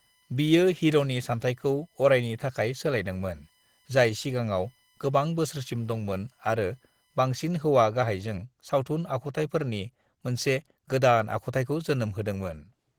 बियो हिर'नि सानथायखौ अरायनि थाखाय सोलायदोंमोन जाय सिगांआव गोबां बोसोरसिम दंमोन आरो बांसिन हौवा गाहायजों सावथुन आखुथायफोरनि मोनसे गादान आखुथायखौ जोनोम होदोंमोन।